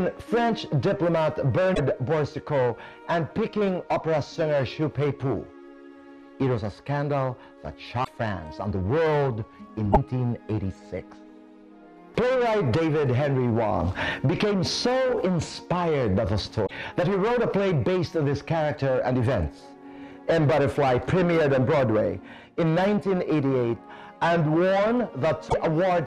French diplomat Bernard Boursicot and Peking opera singer Shi Pei Pu. It was a scandal that shocked France and the world in 1986. Playwright David Henry Hwang became so inspired by the story that he wrote a play based on this character and events. M. Butterfly premiered on Broadway in 1988 and won the Award